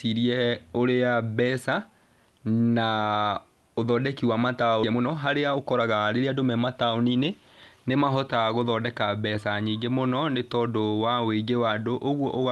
mecirie ũrĩa mbeca na ũthondeki wa mataũni mũno. Harĩa ũkoraga rĩrĩa andũ me mataũni-inĩ nĩ mahotaga gũthondeka mbeca nyingĩ mũno, nĩ tondũ wa wũingĩ wa andũ, ũguo